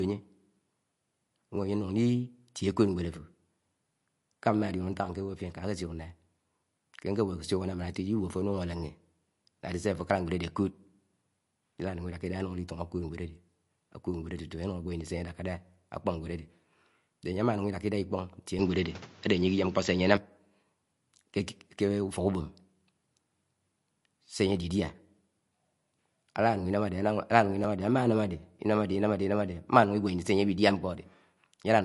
aṉye, nw̱ọ anye nun litie ko̱d-nwēd áfo̱ ke ami mma linno̱ nta̱k ñke wõho̱ fién ká kéśuk nña̱h, ke nkewo̱ akesuk annah mm̃an atode i wuo̱ afo ánúṉ aléhé ade se afo áka̱la̱ ṉẃed ade akod anye, ala nun iieke ida anun ali toho akó̱d nwed ade, akod nwed ade tutu ańye anu̱ṉ owo ini se ańye̱ alakada akpón nwed ade ańye amo oṉũ alaḱada ikpo̱n itie nẃe̱d ade, áde anye ajem̱ ñḱpo̱ se ánye̱ áṉám ké úfo̱k ubo̱m se̱ aṉye alidia. Ala anun inam ádeam̱ námade, inñm ade̱ áǵwo ini se anye awidia nkpo anye la